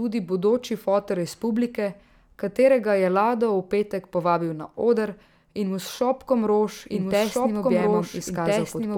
tudi bodoči fotr iz publike, katerega je Lado v petek povabil na oder in mu s šopkom rož in tesnim objemom izkazal